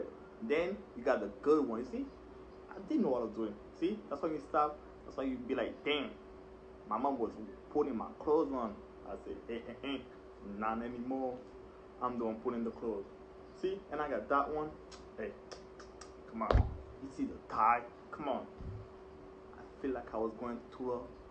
then you got the good one. You see, I didn't know what I was doing. See, that's why you stop. That's why you be like, damn, my mom was putting my clothes on. I said, hey, eh, eh, hey, eh, hey, not anymore. I'm the one putting the clothes. See, and I got that one. Hey, Come on. You see the tie? Come on. I feel like I was going to a